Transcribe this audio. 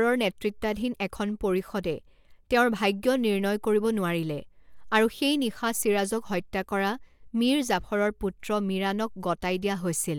নেতৃত্বাধীন এখন পৰিষদে তেওঁৰ ভাগ্য নিৰ্ণয় কৰিব নোৱাৰিলে আৰু সেই নিশা ছিৰাজক হত্যা কৰা মীৰ জাফৰৰ পুত্ৰ মিৰাণক গতাই দিয়া হৈছিল।